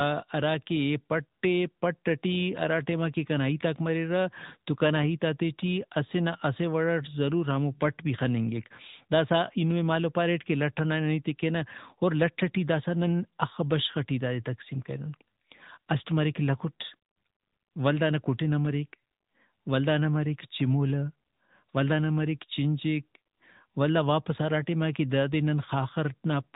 ہراکہ پٹ اے پٹ ٹی ہراٹائما کہ کنا ہیتاک مریرہ تو کنا ہیتاتے ٹی اسہ نہ اسہ وڑٹ ضرور ہمو پٹ بھی خننگک داسہ ای نمے مالو پاریٹ کہ لٹ ئنا نن ہیتے کینہ اور لٹ ٹی داسہ نن ہخہ بشخ ٹی دادے تقسیم کرینن۔ اسٹ مریک لکھٹ ولدا نا کُٹنہ مریک ولدانا مریک چِمولہ ولدانا مریک چنچک ولدا واپس ہرا ٹائماکہ دادے نن خاخر نا